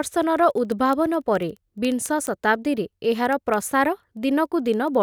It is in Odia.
ଦୂରଦର୍ଶନର ଉଦ୍ଭାବନ ପରେ, ବିଂଶ ଶତାଦ୍ଦୀରେ, ଏହାର ପ୍ରସାର ଦିନକୁ ଦିନ